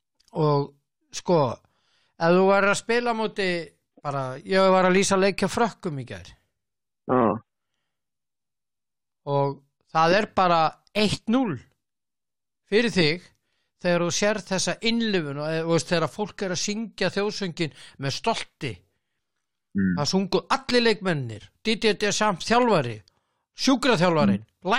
og sko ef þú væri að spila múti bara, ég var að lýsa leikja frökkum í gerð og það er bara 1-0 fyrir þig þegar þú sér þessa innlifun og eh, veist, þegar fólk er að syngja þjóðsöngin með stolti mm. það sungu allir leikmennir DDD samt þjálfari sjúkraþjálfarin, mm.